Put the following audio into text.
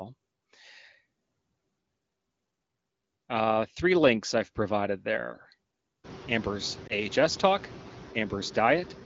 Uh, three links I've provided there Amber's AHS talk, Amber's diet,